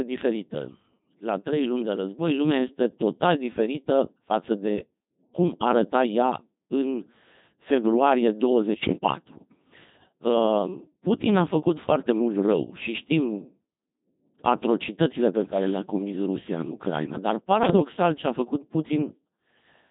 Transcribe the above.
diferită la trei luni de război, lumea este total diferită față de cum arăta ea în februarie 24. Uh, Putin a făcut foarte mult rău și știm atrocitățile pe care le-a comis Rusia în Ucraina, dar paradoxal ce a făcut Putin